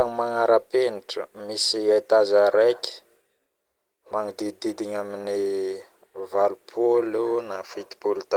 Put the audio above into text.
magnarapenitra misy etage araiky magodidigny amin'ny 80 na 70